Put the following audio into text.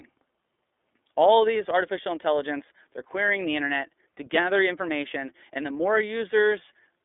All these artificial intelligence, they're querying the internet to gather information, and the more users